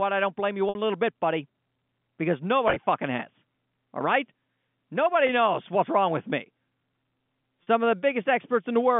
what? I don't blame you one little bit, buddy, because nobody fucking has. All right? Nobody knows what's wrong with me. Some of the biggest experts in the world